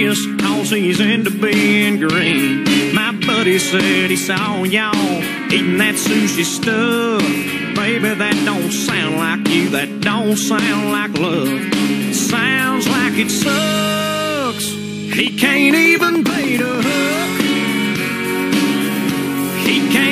Prius, cause he's into being green. My buddy said he saw y'all eating that sushi stuff. Baby, that don't sound like you, that don't sound like love. sounds like it sucks. He can't even bait a hook. He can't